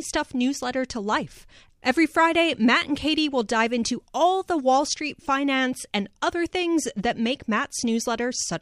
Stuff newsletter to life. Every Friday, Matt and Katie will dive into all the Wall Street finance and other things that make Matt's newsletter such